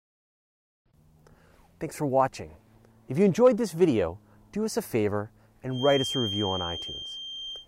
Thanks for watching. If you enjoyed this video, do us a favor and write us a review on iTunes.